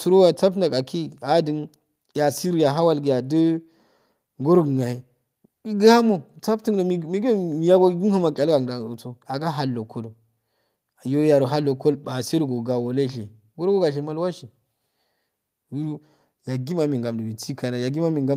asuro assaftun an akikgi ahaduu yasir ahawwal gu adu horogun yayeh guhamo gusafttun mesiyo miyagosi kun whamo uchalago agendaho agahallongodo iyo aro hallongodo ilpasedo gogura wolleyenshi ngoro ngashima illuashi wuro yagima amehe ngamddu wegikanadi yagima amehe ngamddu